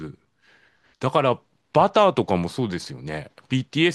す。だからバターとかもそうですよね。BTS